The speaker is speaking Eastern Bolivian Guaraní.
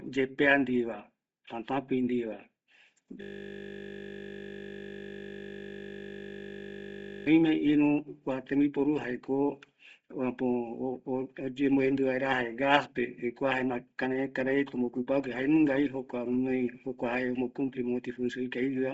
yepea ndiveva, tatati ndieva oime irü kua tembiporu jaeko äpo oyemboendi vaera jae gaspe, kua jaema karairëtara reta ombokupague, jaenungavi jokua guinoi, jokua jae omo kumpli mopeti iakvigueva